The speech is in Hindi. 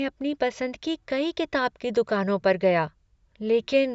अपनी पसंद की कई किताब की दुकानों पर गया लेकिन